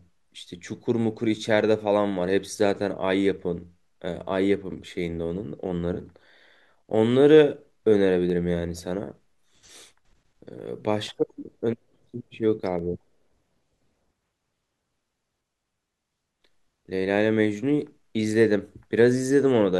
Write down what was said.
işte Çukur Mukur içeride falan var. Hepsi zaten Ay yapın. e, Ay yapım şeyinde onun, onların. Onları önerebilirim yani sana. Ee, başka önerebileceğim bir şey yok abi. Leyla ile Mecnun'u izledim. Biraz izledim onu da